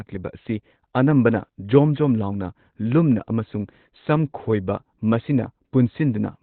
ꯇꯥꯛꯂꯤꯕ ꯑꯁꯤ ꯑꯅꯝꯕꯅ ꯖꯣꯝ ꯖꯣꯝ ꯂꯨꯝꯅ ꯂꯨꯃꯅ ꯑꯃꯁꯨꯡ ꯁꯝ ꯈꯣꯏꯕ ꯃꯁꯤꯅ ꯄꯨꯟꯁꯤꯟꯗꯨꯅ